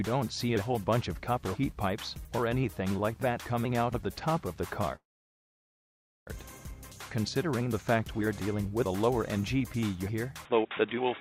don't see a whole bunch of copper heat pipes, or anything like that coming out of the top of the card. Considering the fact we're dealing with a lower-end GPU here, though, the dual fan setup with a massive